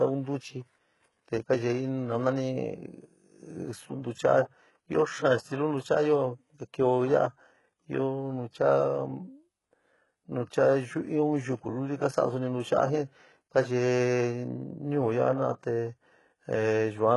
tau ntuchi te ka yeií nanani su ntuchaá, io xaán estilu ntucha'a te keo ya'a ɨó ntucha'a ntucha'a ɨó in yuku luli ka sa'a suni ntuchaá jɨón ka yeé ñuú yaá jina'a te yuan